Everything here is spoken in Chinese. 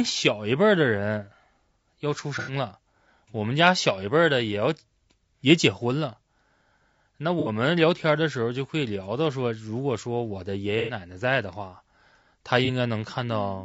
小一辈的人要出生了，我们家小一辈的也要也结婚了。那我们聊天的时候就会聊到说，如果说我的爷爷奶奶在的话，他应该能看到